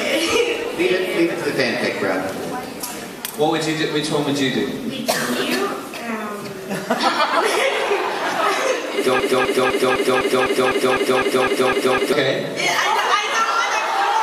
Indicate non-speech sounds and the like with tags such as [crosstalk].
Leave it, leave it to the fanfic, bro. What would you do? Which one would you do? you? Um... [laughs] Go Okay. I, didn't